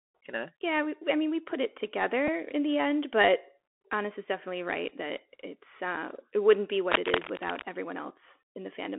you know yeah we, i mean we put it together in the end but honest is definitely right that it's uh it wouldn't be what it is without everyone else in the fandom